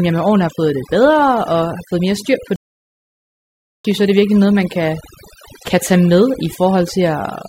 jeg med årene har fået det bedre og har fået mere styr på syg, så er det virkelig noget, man kan, kan tage med i forhold til at